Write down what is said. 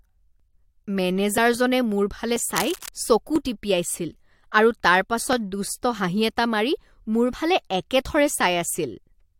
মেনেজাৰজনে মোৰ ফালে চাই চকু টিপিয়াইছিল আৰু তাৰপাছত দুষ্ট হাঁহি এটা মাৰি মোৰ ফালে একেথৰে চাই আছিল।